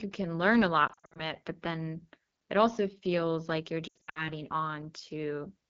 you can learn a lot from it, but then it also feels like you're just adding on to